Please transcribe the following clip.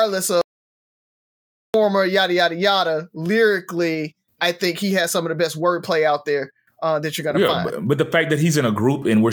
of performer, yada yada yada. Lyrically, I think he has some of the best wordplay out there uh, that you're gonna yeah, find. But, but, the fact that he's in a group and we're